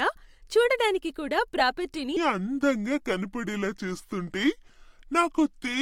చూడడానికి కూడా ప్రాపర్టీని అందంగా కనపడేలా చేస్తుంటే నాకు